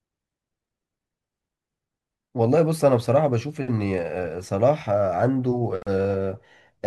والله بص انا بصراحه بشوف ان آه، صلاح آه، عنده آه،